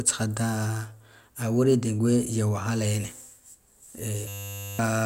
tsiha da wurna dengwe ya wahala yene eh whara